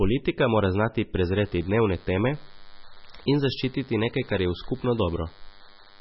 Politika mora znati prezreti dnevne teme in zaščititi nekaj, kar je v skupno dobro.